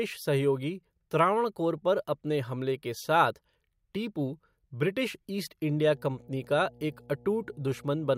सहयोगी त्रावणकोर पर अपने हमले के साथ Tipu British East India company का एक अटूट दुश्मन बना